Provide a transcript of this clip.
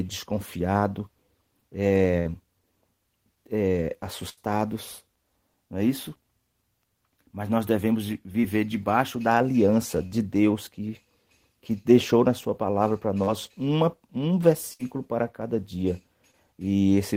desconfiado, é, é, assustados, não é isso? Mas nós devemos viver debaixo da aliança de Deus que, que deixou na sua palavra para nós uma, um versículo para cada dia e esse